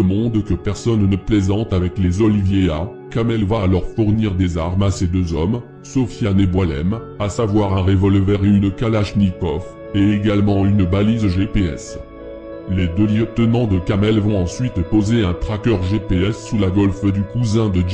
monde que personne ne plaisante avec les Oliviers Kamel va alors fournir des armes à ses deux hommes, Sofiane et Boilem, à savoir un revolver et une Kalachnikov, et également une balise GPS. Les deux lieutenants de Kamel vont ensuite poser un tracker GPS sous la golf du cousin de